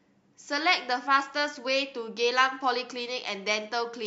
select the fastest way to Geylang Polyclinic And Dental